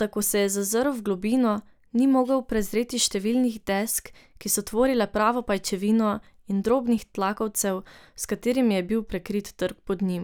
ko se je zazrl v globino, ni mogel prezreti številnih desk, ki so tvorile pravo pajčevino, in drobnih tlakovcev, s katerimi je bil prekrit trg pod